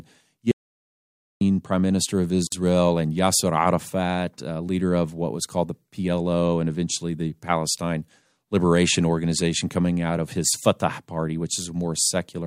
Rabin, Prime Minister of Israel, and Yasser Arafat, uh, leader of what was called the PLO and eventually the Palestine Liberation Organization, coming out of his Fatah party, which is a more secular